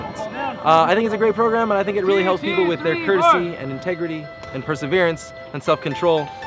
Uh, I think it's a great program and I think it really helps people with their courtesy and integrity and perseverance and self-control